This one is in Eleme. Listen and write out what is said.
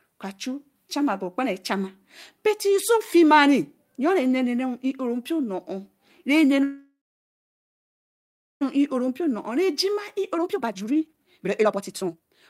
okakara chu jama gbe gbara jama buty yor renene ɛurompio nor-un rejima ɛurompio be ajuri bara ɛlabo titou.